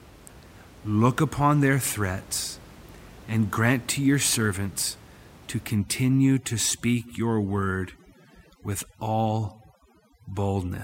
look upon their threats and grant to your servants to continue to speak your word with all boldness.